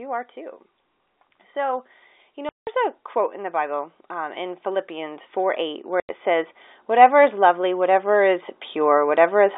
you are too. So, you know, there's a quote in the Bible um, in Philippians 4 8 where it says, Whatever is lovely, whatever is pure, whatever is